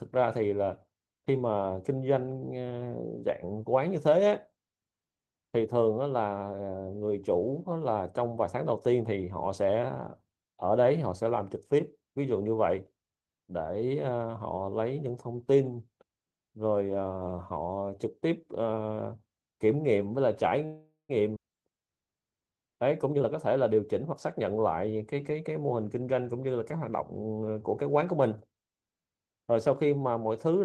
thực ra thì là khi mà kinh doanh ờ, dạng quán như thế á, thì thường á là ờ, người chủ á là trong vài tháng đầu tiên thì họ sẽ ở đấy họ sẽ làm trực tiếp ví dụ như vậy để ờ, họ lấy những thông tin rồi ờ, họ trực tiếp ờ, kiểm nghiệm với là trải nghiệm đấy cũng như là có thể là điều chỉnh hoặc xác nhận lại cái cái cái mô hình kinh doanh cũng như là các hoạt động ờ, của cái quán của mình rồi sau khi mà mọi thứ